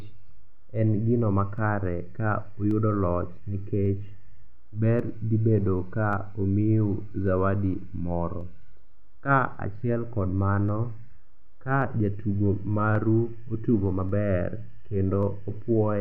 en gino makare ka uyudo loch nikech ber dhibedo ka omiu zawadi moro. Ka achiel kod mano, ka jatugo maru otugo maber kendo opuoye